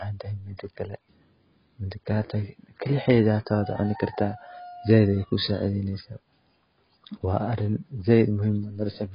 macaan tahay midigga lagay, midikaanaya kelixeedaa aad u ni kartaa. Zeeday ku saacadiinaysa waa arin zeed muhiima nolosha